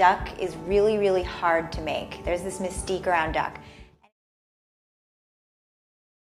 duck is really, really hard to make. There's this mystique around duck. And it could not be more simple to make delicious